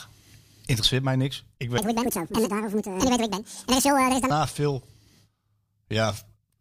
interesseert mij niks. Ik weet hoe ik ben. Goed zo. En, daarover moeten. Eh, en ik weet hoe ik ben. En er is, veel, eh, er is daarna veel, ja,